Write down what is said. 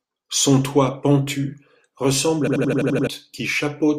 Son toit pentu ressemble tente qui chapeaute